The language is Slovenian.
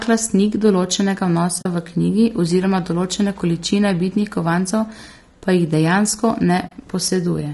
lastnik določenega vnosa v knjigi, oziroma določene količine bitnih kovancev, pa jih dejansko ne poseduje.